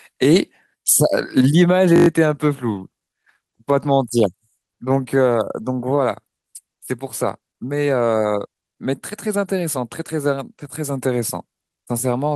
Et ça, l'image était un peu floue, faut pas te mentir. Donc, euh, donc voilà, c'est pour ça. Mais, euh, mais très, très intéressant, très, très, in- très, très intéressant. Sincèrement,